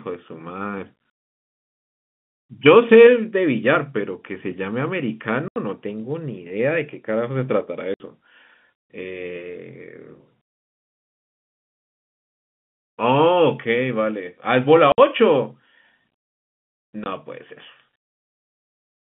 de su madre. Yo sé de billar, pero que se llame americano, no tengo ni idea de qué carajo se tratará eso. Eh... Oh, ok, vale. Ah, es bola 8. No puede ser.